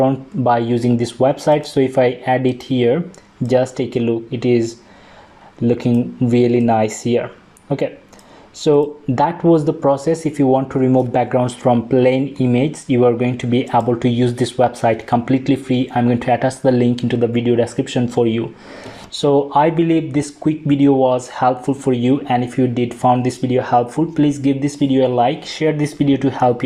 background by using this website so if i add it here just take a look it is looking really nice here okay so that was the process if you want to remove backgrounds from plain images you are going to be able to use this website completely free i'm going to attach the link into the video description for you so i believe this quick video was helpful for you and if you did found this video helpful please give this video a like share this video to help